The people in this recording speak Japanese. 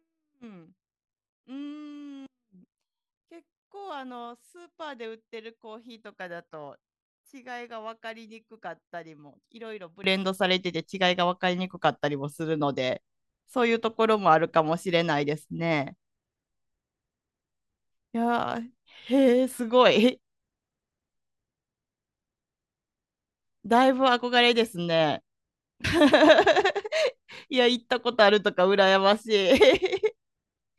うん。うん。結構あの、スーパーで売ってるコーヒーとかだと違いが分かりにくかったりも、いろいろブレンドされてて違いが分かりにくかったりもするので、そういうところもあるかもしれないですね。いやー、へえ、すごい。だいぶ憧れですね。いや、行ったことあるとか羨ましい。